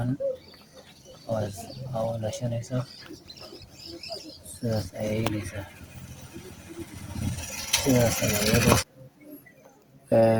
aa uilaashaneysa sidhaad ayaa yeeleysa.